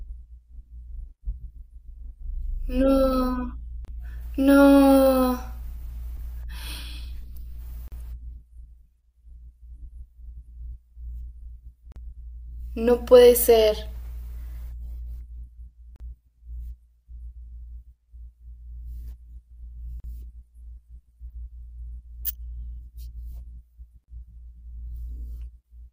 No, no, no puede ser.